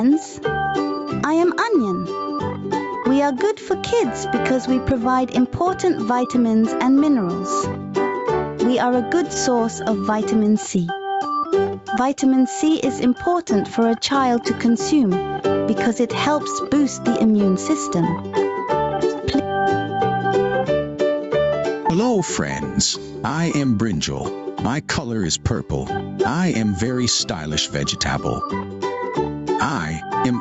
friends. I am Onion. We are good for kids because we provide important vitamins and minerals. We are a good source of vitamin C. Vitamin C is important for a child to consume because it helps boost the immune system. Hello friends, I am Brinjal. My color is purple. I am very stylish vegetable. I am